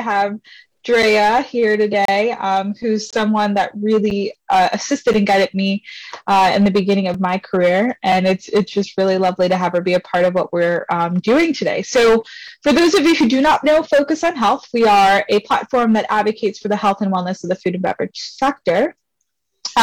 have Drea here today, um, who's someone that really uh, assisted and guided me uh, in the beginning of my career. And it's, it's just really lovely to have her be a part of what we're um, doing today. So, for those of you who do not know Focus on Health, we are a platform that advocates for the health and wellness of the food and beverage sector.